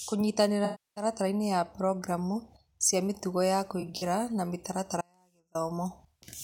Kũnyitanĩra mĩtaratara-inĩ ya programu cia mĩtugo ya kũingĩra na mĩtaratara gĩthomo.